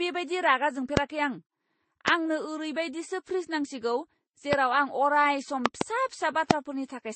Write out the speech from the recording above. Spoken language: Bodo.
बे बायदि रागा जोंफेराखै आं! आंनो ओरैबायदिसो फ्रिज नांसिगौ जेराव आं अराय सम फिसा फिसा बाथ्राफोरनि थाखाय